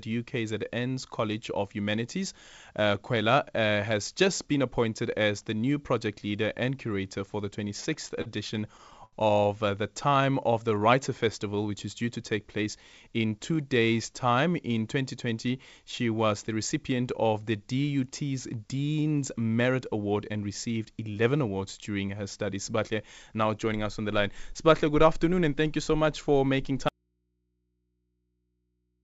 UKZN's College of Humanities. Uh, Khwela uh, has just been appointed as the new project leader and curator for the 26th edition of uh, the time of the Writer Festival, which is due to take place in two days' time. In 2020, she was the recipient of the DUT's Dean's Merit Award and received 11 awards during her studies. Sibahle now joining us on the line. Sibahle, good afternoon and thank you so much for making time